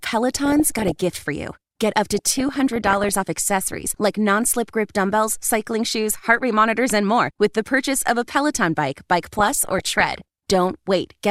Peloton's got a gift for you. Get up to $200 off accessories like non slip grip dumbbells, cycling shoes, heart rate monitors, and more with the purchase of a Peloton bike, Bike Plus, or Tread. Don't wait.